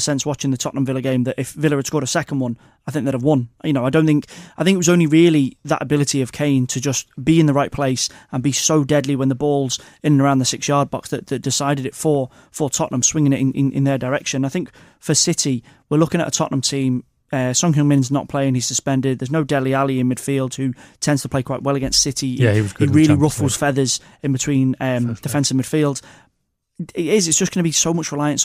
sense watching the Tottenham Villa game that if Villa had scored a second one, I think they'd have won. You know, I don't think, I think it was only really that ability of Kane to just be in the right place and be so deadly when the ball's in and around the six yard box that, that decided it for, for Tottenham, swinging it in, in, in their direction. I think for City, we're looking at a Tottenham team uh, Son Heung-min's not playing; he's suspended. There's no Dele Alli in midfield, who tends to play quite well against City. Yeah, he, he was good. He really ruffles feathers in between um, defence and midfield. It is. It's just going to be so much reliance